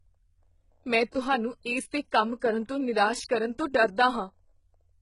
ਮੈਂ ਤੁਹਾਨੂੰ ਇਸ 'ਤੇ ਕੰਮ ਕਰਨ ਤੋਂ ਨਿਰਾਸ਼ ਕਰਨ ਤੋਂ ਡਰਦਾ ਹਾਂ।